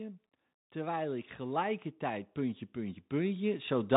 terwijl ik gelijkertijd puntje, puntje, puntje, zodat